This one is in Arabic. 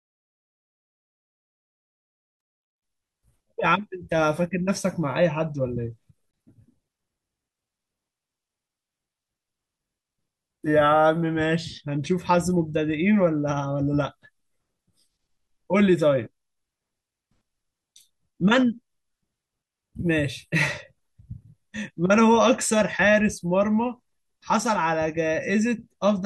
يا عم انت فاكر نفسك مع اي حد ولا ايه يا عم ماشي هنشوف حظ مبتدئين ولا ولا لا قول لي طيب من ماشي من هو اكثر حارس مرمى حصل على جائزة أفضل